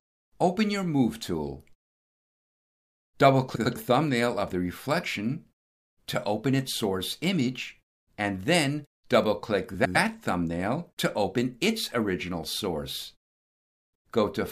Open your Move tool. Double-click the thumbnail of the reflection to open its source image, and then double-click that thumbnail to open its original source. Go to